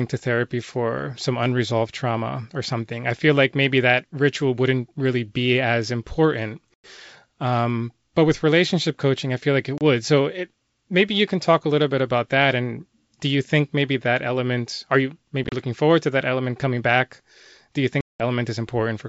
to therapy for some unresolved trauma or something. I feel like maybe that ritual wouldn't really be as important. Um, but with relationship coaching, I feel like it would. So it, maybe you can talk a little bit about that. And do you think maybe that element, are you maybe looking forward to that element coming back? Do you think element is important for